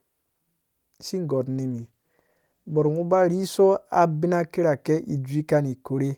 si gor nimi bor ngho ba rhiso abin kirake ijui kani ki korhe